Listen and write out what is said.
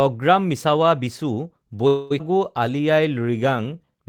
ছগ্ৰামিছাৱা বিচু বৈশাগু আলি য়াই লৃগাং